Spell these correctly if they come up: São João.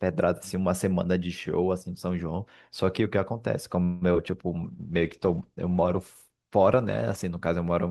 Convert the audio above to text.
pedradas, assim, uma semana de show, assim, de São João. Só que o que acontece, como eu, tipo, meio que tô, eu moro fora, né? Assim, no caso, eu moro